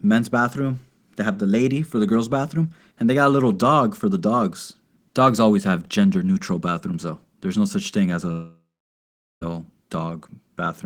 men's bathroom. They have the lady for the girls' bathroom, and they got a little dog for the dogs. Dogs always have gender neutral bathrooms, though. There's no such thing as a male dog bathroom,